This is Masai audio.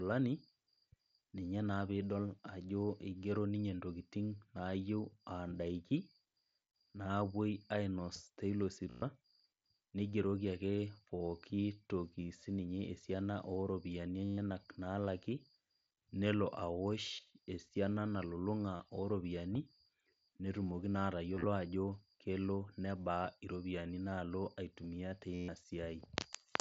fulani ninye naa piidol ajo eigero ninye intokitin naayiou aa indaiki naapuoi ainos te ilo sirua, neigeroki ake sii ninye pooki toki esiana o ropiani enyenak naalaki, nelo aosh esiana o iropiani aja elaki, netilaki naa atayiolou ajo kelo nabaa iroopiani naalo aitumiya teina siai.